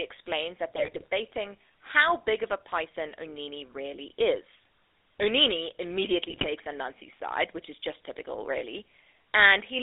explains that they're debating how big of a python Onini really is. Onini immediately takes Anansi's side, which is just typical, really, and he